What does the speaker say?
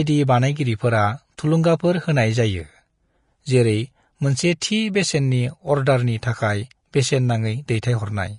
ID. बानायगिरिफोरा थुलुंगाफोर होनाय जायो, जेरै मोनसे थि बेसेननि अर्डारनि थाखाय बेसेन नाङै दैथायहरनाय।